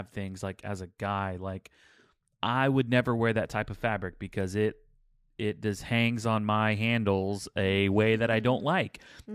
things like as a guy, like I would never wear that type of fabric because it it just hangs on my handles a way that I don't like. Mm-hmm.